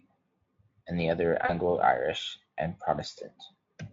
the other Anglo-Irish and Protestant.